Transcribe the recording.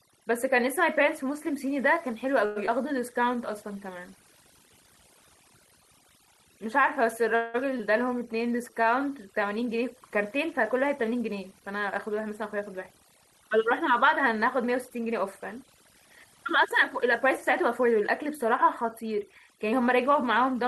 بس كان لسه ماي بيرنتس في مسلم صيني ده كان حلو قوي اخده ديسكاونت اصلا كمان مش عارفة بس الراجل ده لهم اتنين ديسكاونت 80 جنيه كارتين فكل واحد 80 جنيه فانا اخد واحد مثلا اخويا ياخد واحد فلو رحنا مع بعض هناخد 160 جنيه اوف فاهم هما اصلا البرايس بتاعتهم افوردبل الاكل بصراحة خطير يعني هما رجعوا معاهم